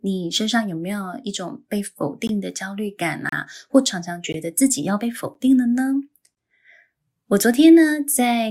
你身上有没有一种被否定的焦虑感啊？或常常觉得自己要被否定了呢？我昨天呢，在